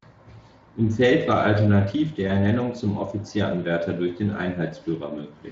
Im Feld war alternativ die Ernennung zum Offizieranwärter durch den Einheitsführer möglich.